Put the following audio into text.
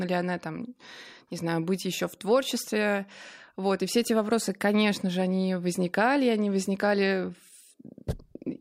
ли она там, не знаю, быть еще в творчестве, вот, и все эти вопросы, конечно же, они возникали, они возникали в